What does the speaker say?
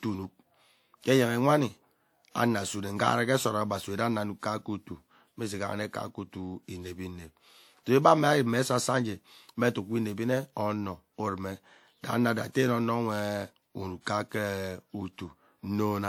unuk ke eyenhe nwani ano asume nghagera nghara gee sora be asune ane ano anuk imisuo ighahane utuu inevi inep ebema imme esasa ngee me eduk we inevi nne ono ureme ruamo ado ate onowee unuk kaeke utuu mmona.